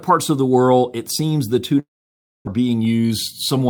parts of the world, it seems the two being used somewhat